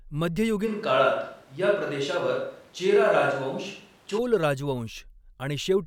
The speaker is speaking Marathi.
मध्ययुगीन काळात, या प्रदेशावर चेरा राजवंश, चोल राजवंश आणि शेवटी